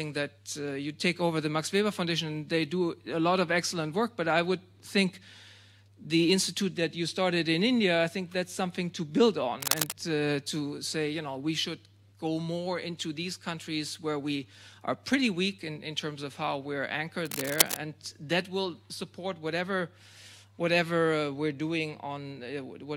that uh, you take over the Max Weber Foundation. They do a lot of excellent work, but I would think the institute that you started in India, I think that's something to build on and uh, to say, you know, we should go more into these countries where we are pretty weak in, in terms of how we're anchored there, and that will support whatever whatever uh, we're doing on uh, what